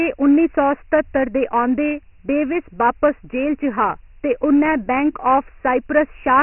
उन्नी सौ सत्ततर दे औंदे, डेविस बापस जेल च हा ते उ'न्नै बैंक आफ साइप्रस शाख